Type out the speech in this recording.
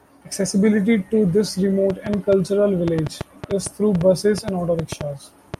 Accessibility to this remote and cultural village is through buses and auto rickshaws.